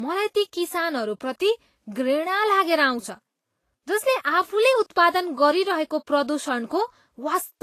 मलाई ती किसानहरूप्रति घृणा लागेर आउँछ जसले आफूले उत्पन्न गरिरहेको प्रदूषणको वास्तै